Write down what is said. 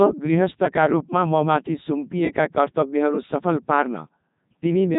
गृहस्थका रूपमा ममाथि सुम्पिएका कर्तव्यहरू सफल पार्न तिमी